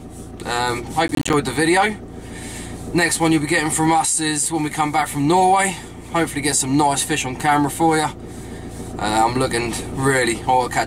um, hope you enjoyed the video. Next one you'll be getting from us is when we come back from Norway. Hopefully get some nice fish on camera for you. Uh, I'm looking really, I oh, will catch